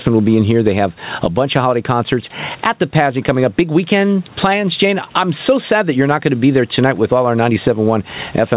will be in here. They have a bunch of holiday concerts at the pageant coming up. Big weekend plans, Jane. I'm so sad that you're not going to be there tonight with all our 97.1 FM